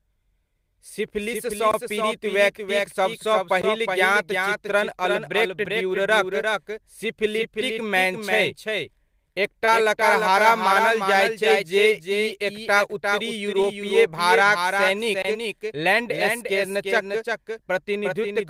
सिफिलिससँ पीड़ित व्यक्तिक सबसँ पहिल ज्ञात चित्रण अल्ब्रेक्ट ड्यूररक सिफिलिटिक मैन छै, एकटा लकड़हारा मानल जाइत छै जे ई एकटा उत्तरी यूरोपीय भाड़ाक सैनिक लैंडस्कनेचक प्रतिनिधित्व